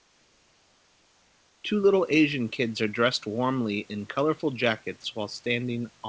Two little Asian kids are dressed warmly in colorful jackets while standing